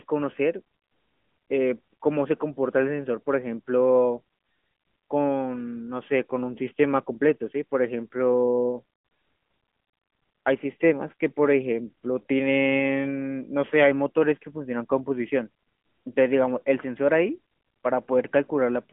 conocer eh, cómo se comporta el sensor, por ejemplo, con, no sé, con un sistema completo, ¿sí? Por ejemplo, hay sistemas que, por ejemplo, tienen, no sé, hay motores que funcionan con posición. Entonces, digamos, el sensor ahí, para poder calcular la